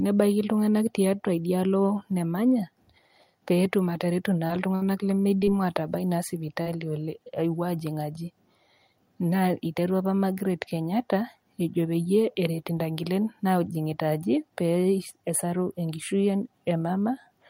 nebaiki iltung'ana tiatua idialo namanya, pee etum naa atareto iltung'ana lemeidim atabai sipitali aapuo ajing aji. Naa eiterua opa Margaret Kenyatta pee eret, intangilen najingita aji pee esaru enkishui e yieyio